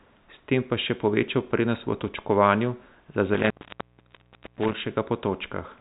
s tem pa še povečal prednost v točkovanju za najboljšega po točkah.